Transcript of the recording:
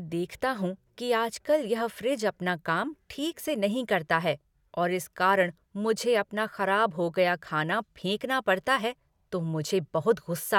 देखता हूँ कि आज कल यह फ्रिज अपना काम ठीक से नहीं करता है और इस कारण मुझे अपना खराब हो गया खाना फेंकना पड़ता है तो मुझे बहुत गुस्सा